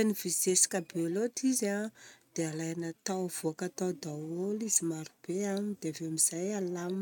feno mibozezika be loatra izy a dia alaina tao avoaka tao daholo izy marobe a, dia avy eo amizay alamina,